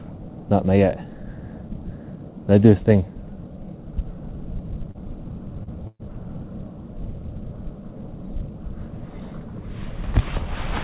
Not me yet. Let do this thing.